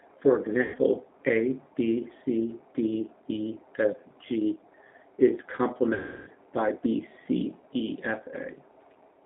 For example, A-B-C-D-E-F-G is "complemented" by B-C-E-F-A.